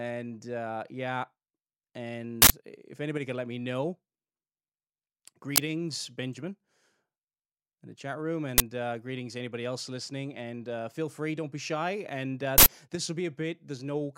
and uh, yeah, and if anybody could let me know, greetings, Benjamin, in the chat room, and uh, greetings anybody else listening, and uh, feel free, don't be shy, and uh, this will be a bit. There's no